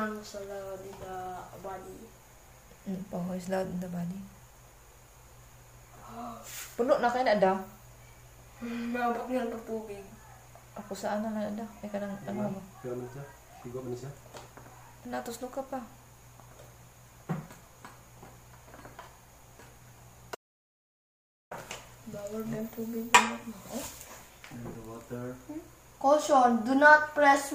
pungango sa loud in the body. Mm, pungango is loud in the body. Puno na kayo na daw. Maabak niya ang pagtubig. Ako saan na nga Ay Eka nang ano mo? Pero ano man siya? Higo man siya? Natuslog ka pa. Bawal ba yung tubig mo? And the water. Caution, do not press